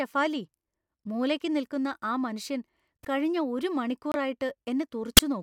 ഷെഫാലി, മൂലയ്ക്ക് നിൽക്കുന്ന ആ മനുഷ്യൻ കഴിഞ്ഞ ഒരു മണിക്കൂറായിട്ട് എന്നെ തുറിച്ചുനോക്കുന്നു.